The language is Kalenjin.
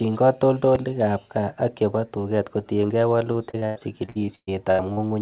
katoltolikab gaa ak chebo tuket kotiengei wolutikab chikilisietab ng'ung'unyek.